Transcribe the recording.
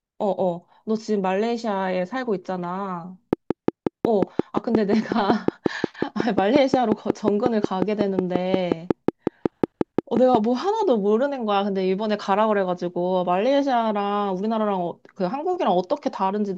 어, 어. 너 지금 말레이시아에 살고 있잖아. 어, 아, 근데 내가 아, 말레이시아로 거- 정근을 가게 되는데, 어, 내가 뭐 하나도 모르는 거야. 근데 이번에 가라 그래가지고, 말레이시아랑 우리나라랑 어, 그 한국이랑 어떻게 다른지